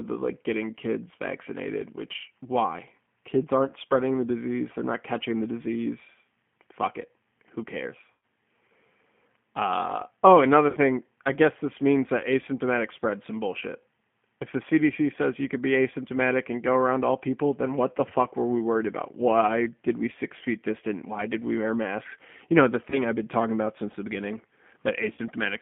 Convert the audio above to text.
the like getting kids vaccinated, which why? Kids aren't spreading the disease, they're not catching the disease. Fuck it. Who cares? Uh oh, another thing, I guess this means that asymptomatic spread some bullshit. If the CDC says you could be asymptomatic and go around all people, then what the fuck were we worried about? Why did we six feet distant? Why did we wear masks? You know, the thing I've been talking about since the beginning that asymptomatic